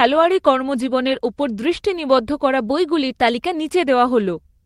খেলোয়াড়ি কর্মজীবনের ওপর দৃষ্টি নিবদ্ধ করা বইগুলির তালিকা নিচে দেওয়া হল